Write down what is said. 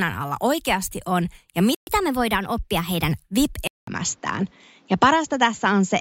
alla oikeasti on ja mitä me voidaan oppia heidän VIP-elämästään. Ja parasta tässä on se,